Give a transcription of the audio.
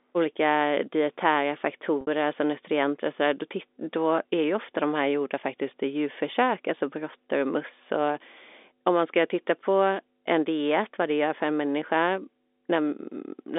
olika dietära faktorer, alltså nutrienter och sådär, då, då, är ju ofta de här gjorda faktiskt i djurförsök, alltså brottor och möss. om man ska titta på en diet, vad det gör för en människa när, när